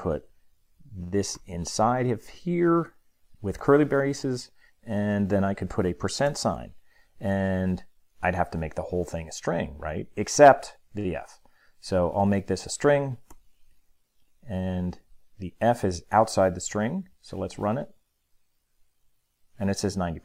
put this inside of here with curly braces, and then I could put a percent sign. And I'd have to make the whole thing a string, right? Except the f. So I'll make this a string, and the f is outside the string, so let's run it. And it says 90%.